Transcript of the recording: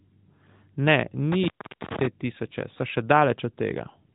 Ne, ni desettisoče, so še daleč od tega!